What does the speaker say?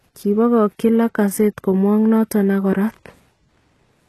Kibakakyi Lacazette komwook noton ak koraat .